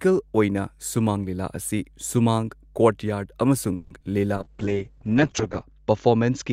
ꯑꯣꯏꯅ ꯁꯨꯃꯥꯡ ꯂꯤꯂꯥ ꯑꯁꯤ ꯁꯨꯃꯥꯡ ꯀꯣꯔꯠꯌꯥꯔꯗ ꯑꯃꯁꯨꯡ ꯂꯤꯂꯥ ꯄ꯭ꯂꯦ ꯅꯠꯇ꯭ꯔꯒ ꯄꯔꯐꯣꯃꯦꯟꯁ ꯀꯤ